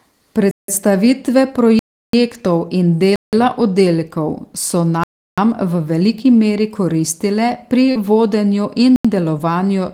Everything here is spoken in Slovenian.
Predstavitve projektov in dela oddelkov so nam v veliki meri koristile pri vodenju in delovanju